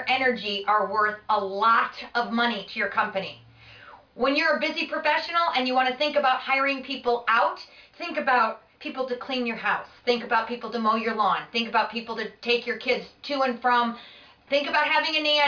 energy are worth a lot of money to your company. When you're a busy professional and you want to think about hiring people out, think about people to clean your house, think about people to mow your lawn, think about people to take your kids to and from Think about having a nanny.